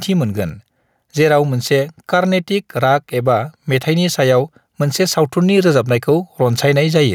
मोनगोन, जेराव मोनसे कार्नेटिक राग एबा मेथाइनि सायाव मोनसे सावथुननि रोजाबनायखौ रनसायनाय जायो।